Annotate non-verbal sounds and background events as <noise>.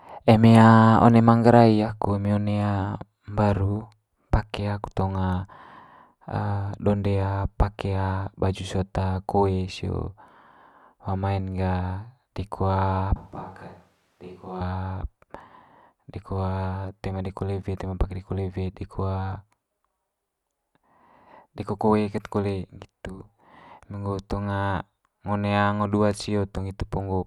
eme one manggarai aku eme one mbaru pake aku tong <hesitation> donde pake baju sot koe sio, wa mai'n gah deko apa kat deko deko toe ma deko lewe toe ma pake deko lewe deko deko koe kat kole nggitu. Eme nggo tong ngo one ngo duat sio tong itu po nggo